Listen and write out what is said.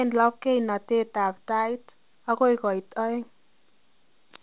labkeinatetab tait agoi koit aeng